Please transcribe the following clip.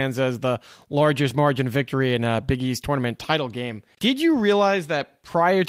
as the largest margin victory in a Big East tournament title game. Did you realize that prior